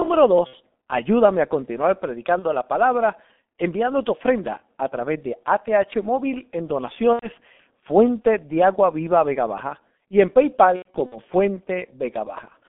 número dos, ayúdame a continuar predicando la palabra enviando tu ofrenda a través de ATH Móvil en donaciones Fuente de Agua Viva Vega Baja y en PayPal como Fuente Vega Baja.